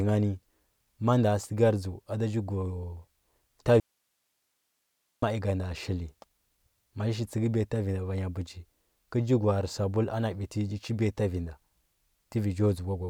ngani ma nndea səkar dz ada cha go ta hi tsikəbiya ta vi nda vanya pichi kəl cha gware sabul ana biti cha chi biya ta vi nda təvi cho dzukwa gwa.